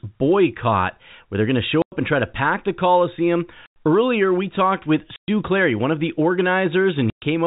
boycott where they're going to show up and try to pack the Coliseum, Earlier, we talked with Stu Clary, one of the organizers, and came